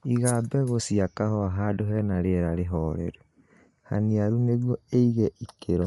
Iga mbegũ cia kahũa handũ hena rĩera rĩholelu, haniaru nĩguo ĩige ikĩro